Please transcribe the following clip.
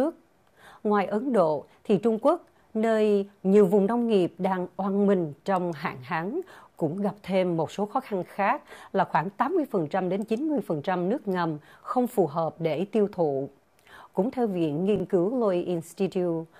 Ngoài Ấn Độ thì Trung Quốc, nơi nhiều vùng nông nghiệp đang oan mình trong hạn hán, cũng gặp thêm một số khó khăn khác là khoảng 80% đến 90% nước ngầm không phù hợp để tiêu thụ. Cũng theo Viện Nghiên cứu Loy Institute,